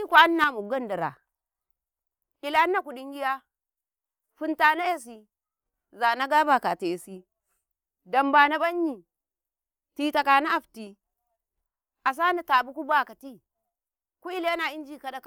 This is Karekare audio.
ku amna amu ganɗra ilahninou kuɗingiya funtana 'yasi, zana gabi akata 'yasi, Dambana ƃanyi, titakan afti, asana tabi ku bakati, ku ilena a inji kaɗa-kaɗe,